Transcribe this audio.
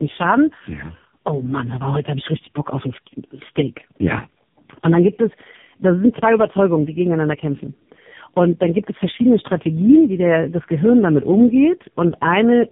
nicht schaden. Ja. Oh Mann, aber heute habe ich richtig Bock auf ein Steak. Ja. Und dann gibt es, das sind zwei Überzeugungen, die gegeneinander kämpfen. Und dann gibt es verschiedene Strategien, wie der, das Gehirn damit umgeht. Und eine